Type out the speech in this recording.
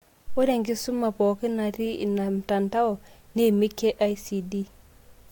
Ore enkisuma pookin naatii ina mtandso neimie KICD.